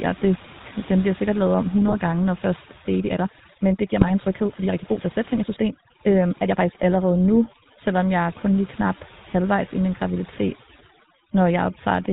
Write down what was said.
Det den bliver sikkert lavet om 100 gange, når først baby er der. Men det giver mig en tryghed, fordi jeg er rigtig god til at sætte ting i system. Øhm, at jeg faktisk allerede nu, selvom jeg er kun lige knap halvvejs i min graviditet, når jeg optager det